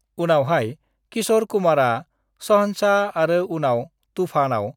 "उनावहाय, किशर कुमारा शहंशाह आरो उनाव तूफ़ानआव